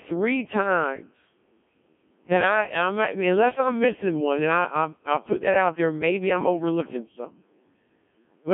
three times that I, I might, unless I'm missing one, and I, I, will put that out there. Maybe I'm overlooking something. But